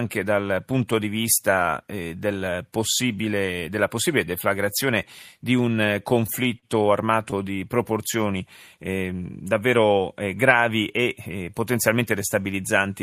anche dal punto di vista eh, del possibile, della possibile deflagrazione di un eh, conflitto armato di proporzioni eh, davvero eh, gravi e eh, potenzialmente destabilizzanti